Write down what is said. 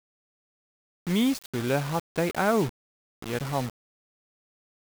"Mi skulle hatt dei au", sier han.